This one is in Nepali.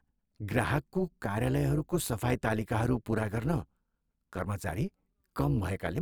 ग्राहकको कार्यालयहरूको सफाई तालिकाहरू पुरा गर्न कर्मचारी कम भएकाले